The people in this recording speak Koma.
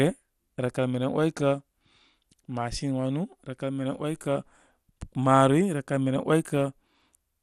rəkal miren ‘waykə machine wanu rəkal mi ren ‘waykə maroroi, rəkal miren ‘waykə